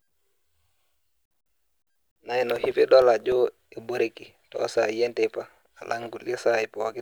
naa ina oshi pee idol ajo eboreki too sai enteipa alang nkulie sai pooki